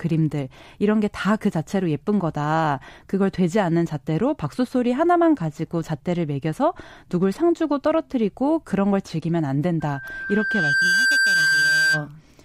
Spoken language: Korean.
그림들 이런 게 다 그 자체로 예쁜 거다. 그걸 되지 않는 잣대로 박수 소리 하나만 가지고 잣대를 매겨서 누굴 상주고 떨어뜨리고 그런 걸 즐기면 안 된다. 이렇게 말씀을 하셨더라고요. 아,